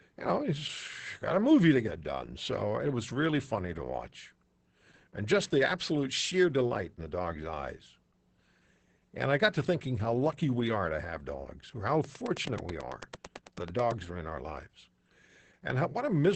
you know, he's got a movie to get done. So it was really funny to watch. And just the absolute sheer delight in the dog's eyes. And I got to thinking how lucky we are to have dogs, or how fortunate we are that dogs are in our lives, and how, what a